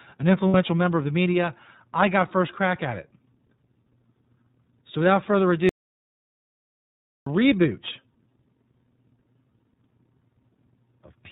an influential member of the media. I got first crack at it. So without further ado, reboot of